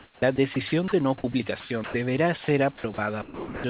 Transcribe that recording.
La decisión de no publicación deberá ser aprobada por